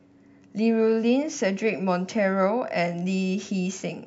Li Rulin Cedric Monteiro and Lee Hee Seng